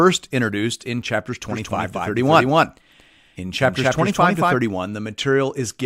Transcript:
first introduced in chapters 25 to 31. In chapters 25 to 31, the material is